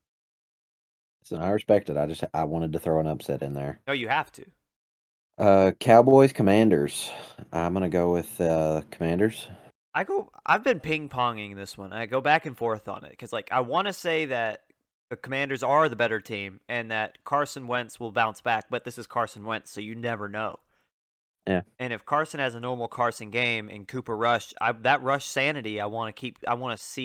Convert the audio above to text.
so I respect it. I just I wanted to throw an upset in there. No, you have to. Uh, Cowboys, Commanders. I'm gonna go with uh, Commanders. I go. I've been ping ponging this one. I go back and forth on it because, like, I want to say that the Commanders are the better team and that Carson Wentz will bounce back, but this is Carson Wentz, so you never know. Yeah. And if Carson has a normal Carson game and Cooper Rush, I, that Rush sanity, I want to keep. I want to see